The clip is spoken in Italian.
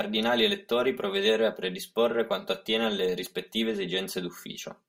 Cardinali elettori provvedere a predisporre quanto attiene alle rispettive esigenze d'ufficio.